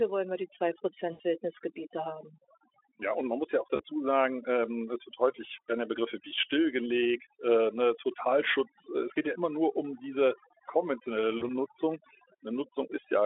wollen wir die 2% Wildnisgebiete haben. Ja, und man muss ja auch dazu sagen, ähm, es wird häufig, wenn ja Begriffe wie stillgelegt, äh, ne, Totalschutz, äh, es geht ja immer nur um diese konventionelle Nutzung. Eine Nutzung ist ja